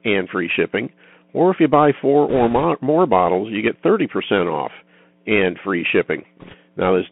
and free shipping. Or if you buy four or more bottles, you get 30% off and free shipping. Now, this